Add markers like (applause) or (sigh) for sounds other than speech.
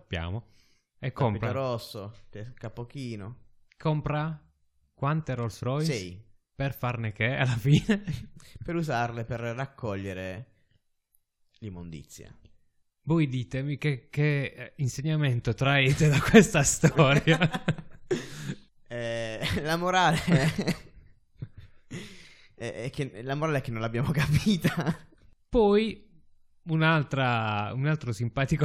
sappiamo. E compra. Capito rosso, capochino. Compra quante Rolls Royce? Sei. Per farne che alla fine? per usarle per raccogliere l'immondizia. Voi ditemi che, che eh, insegnamento traete da questa storia. Eh, (laughs) la morale eh. (laughs) è, che, la morale è che non l'abbiamo (laughs) capita. Poi un altro simpatico